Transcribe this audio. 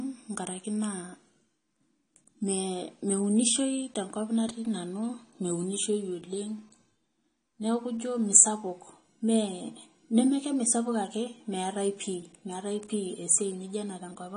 ang' nkaraki naa mee meunishoi tenkop natii nanu, meunishoi oleng', neeku ijo meesapuk mee neme ke misapuk ake, meetai pii meetai pii esiai nijo ena tenkop